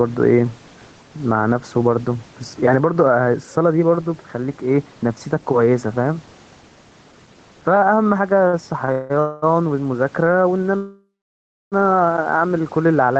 برضو ايه مع نفسه برضو في الص- يعني برضو آه، الصلاة دي برضو بتخليك ايه نفسيتك كويسة فاهم فأهم حاجة الصحيان والمذاكرة وإن أنا أعمل كل اللي